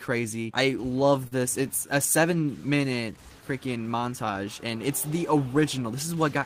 crazy. I love this. It's a seven minute freaking montage, and it's the original. This is what got